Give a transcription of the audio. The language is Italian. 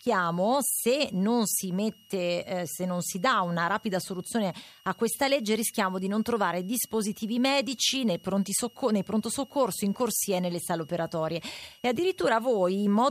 rischiamo se non si mette, eh, se non si dà una rapida soluzione a questa legge rischiamo di non trovare dispositivi medici nei, socco- nei pronto soccorso, in corsie e nelle sale operatorie. E addirittura voi in